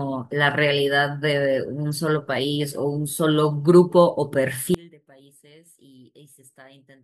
la realidad de un solo país o un solo grupo o perfil